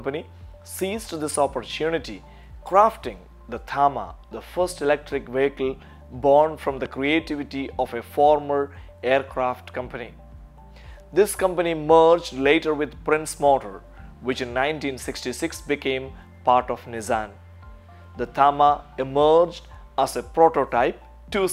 Company seized this opportunity, crafting the Tama, the first electric vehicle born from the creativity of a former aircraft company. This company merged later with Prince Motor, which in 1966 became part of Nissan. The Tama emerged as a prototype